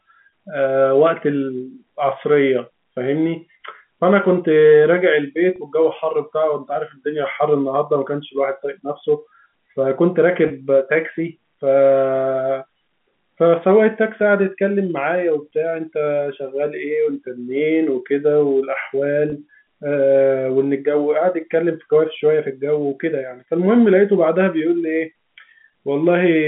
آه وقت العصرية فاهمني فانا كنت راجع البيت والجو حر بتاعه وانت عارف الدنيا حر النهارده ما كانش الواحد طايق نفسه فكنت راكب تاكسي ف فسواق التاكسي قعد يتكلم معايا وبتاع انت شغال ايه وانت منين وكده والاحوال آه وان الجو قعد يتكلم في كواف شويه في الجو وكده يعني فالمهم لقيته بعدها بيقول لي ايه والله